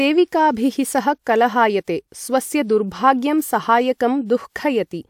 सेविकाभिः सह कलहायते, स्वस्य दुर्भाग्यं सहायकं दुःखयति,